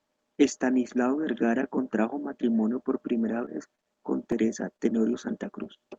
Estanislao Vergara contrajo matrimonio por primera vez con Teresa Tenorio Santacruz.